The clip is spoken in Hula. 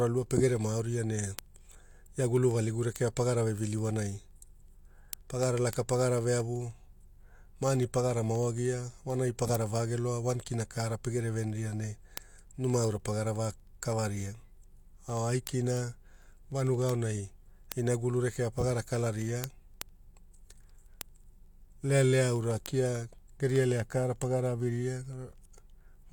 lua pegere maoria ne gulu valigu rekea pagara vevili vonai. Pagara laka pagara veavu, maani pagara maoa agira, vonai pagara vaagelora wan kina kjara pegere veniria ne numa aura pagara kalaria. O aikina vanuga aonai inagulu rekea pagara alaria. Lealea aura kia geria lea kara pagara viria